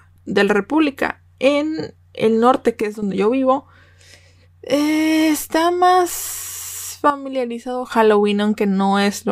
de la República en el norte, que es donde yo vivo, eh, está más familiarizado Halloween, aunque no es lo